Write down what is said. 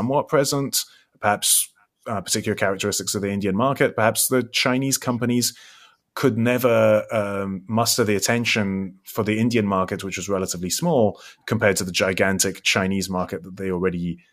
somewhat present, perhaps uh, particular characteristics of the Indian market, perhaps the Chinese companies could never um, muster the attention for the Indian market, which was relatively small compared to the gigantic Chinese market that they already